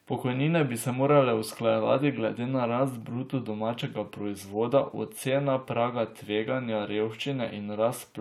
Pokojnine bi se morale usklajevati glede na rast bruto domačega proizvoda, oceno praga tveganja revščine in rast